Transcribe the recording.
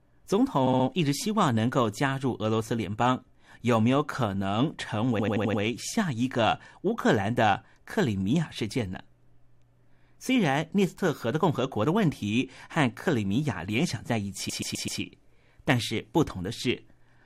总统一直希望能够加入俄罗斯联邦。有没有可能成为下一个乌克兰的克里米亚事件呢？虽然涅斯特河的共和国的问题和克里米亚联想在一起，但是不同的是，